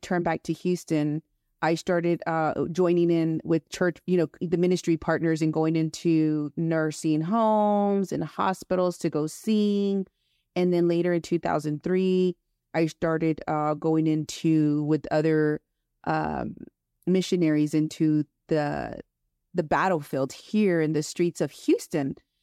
back to Houston, I started uh, joining in with church, you know, the ministry partners and going into nursing homes and hospitals to go sing. And then later in 2003, I started uh, going into with other um, missionaries into the the battlefield here in the streets of Houston.